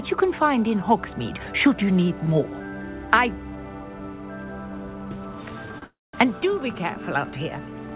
which you can find in Hogsmeade should you need more. I... And do be careful out here.